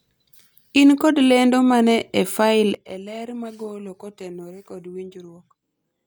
in kod lendo mane e fail e ler magolo kotenore kod winjruok